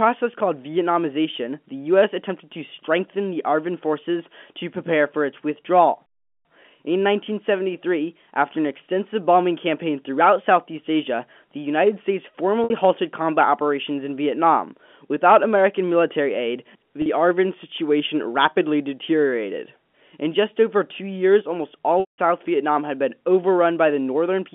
process called Vietnamization, the U.S. attempted to strengthen the ARVN forces to prepare for its withdrawal. In 1973, after an extensive bombing campaign throughout Southeast Asia, the United States formally halted combat operations in Vietnam. Without American military aid, the ARVN situation rapidly deteriorated. In just over two years, almost all South Vietnam had been overrun by the Northern